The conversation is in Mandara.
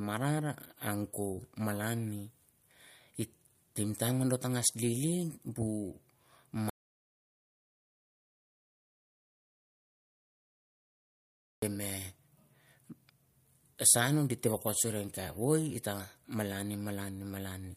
madarr hang coh malan mi. Sim yime doh tah gas lili mai meh. sabu giteh meh woh kot sun hi geh kiyh, wah itah malani, malani, malani.